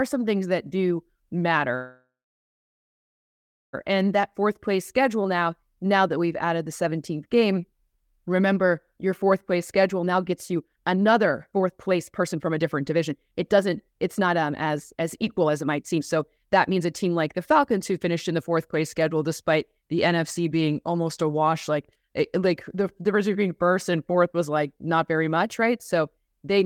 some things that do matter. And that fourth place schedule now, now that we've added the 17th game, remember your fourth place schedule now gets you another fourth place person from a different division. It doesn't it's not um as as equal as it might seem. So that means a team like the Falcons who finished in the fourth place schedule despite the NFC being almost a wash like eh, like the the difference between first and fourth was like not very much, right? So they